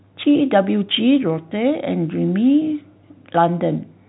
T W G Lotte and Rimmel London